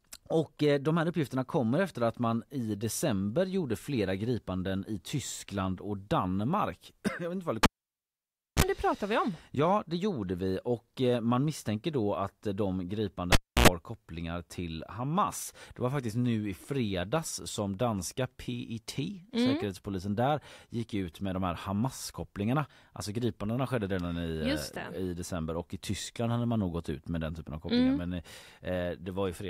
och eh, de här uppgifterna kommer efter att man i december gjorde flera gripanden i Tyskland och Danmark jag vet inte vad du men det pratade vi om. Ja det gjorde vi och eh, man misstänker då att de gripandena har kopplingar till Hamas. Det var faktiskt nu i fredags som danska PIT, mm. Säkerhetspolisen där, gick ut med de här Hamas-kopplingarna. Alltså gripandena skedde redan i, eh, i december och i Tyskland hade man nog gått ut med den typen av kopplingar. Mm. Men eh, det var i